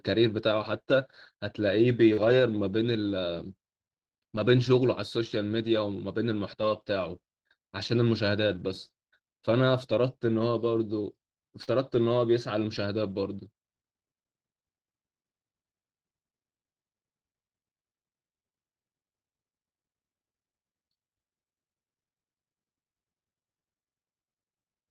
الكارير بتاعه حتى هتلاقيه بيغير ما بين ال... ما بين شغله على السوشيال ميديا وما بين المحتوى بتاعه عشان المشاهدات بس فانا افترضت ان هو برضو افترضت ان هو بيسعى للمشاهدات برضو